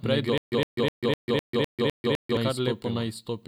ne gre naprej do naj izstopimo.